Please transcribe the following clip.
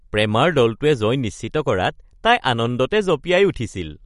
প্ৰেমাৰ দলটোৱে জয় নিশ্চিত কৰাত তাই আনন্দতে জঁপিয়াই উঠিছিল